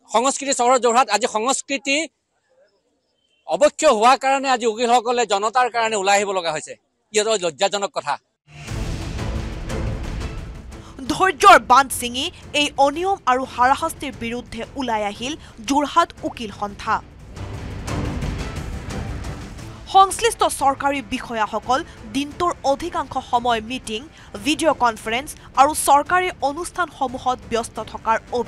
সংস্কৃতি চহৰ যোৰহাট আজি সংস্কৃতি অৱক্ষ হোৱাৰ কাৰণে আজি উকিলসকলে জনতাৰ কাৰণে ওলাই আহিব লগা হৈছে ইয়াৰ লজ্জাজনক কথা ধৈৰ্যৰ বান্ধ ছিঙি এই অনিয়ম আৰু হাৰাশাস্তিৰ বিৰুদ্ধে ওলাই আহিল যোৰহাট উকিল সন্থা সংশ্লিষ্ট চৰকাৰী বিষয়াসকল দিনটোৰ অধিকাংশ সময় মিটিং ভিডিঅ' কনফাৰেন্স আৰু চৰকাৰী অনুষ্ঠানসমূহত ব্যস্ত থকাৰ